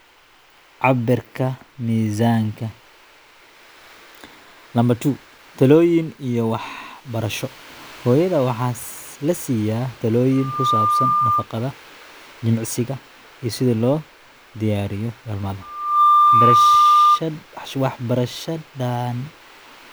cabirka miisaanka. Talooyin iyo Waxbarasho Hooyada waxaa la siiya talooyin ku saabsan nafaqada, jimicsiga, iyo sida loo diyaariyo dhalmada.